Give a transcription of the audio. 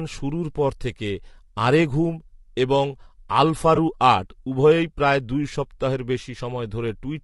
শুরুর পর থেকে ‘আরেঘুম’ এবং ‘আলফারু আট’ উভয়েই প্রায় দুই সপ্তাহের বেশি সময় ধরে টুইট